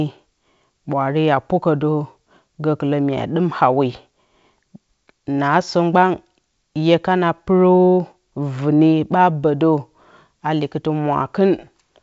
ɓwaare apukǝdǝ gǝkɨlǝ mya ɗɨm hawe, naasǝ mgban hye kana pɨrǝ vɨne ɓa bǝ dǝ a likɨtɨ mwakɨn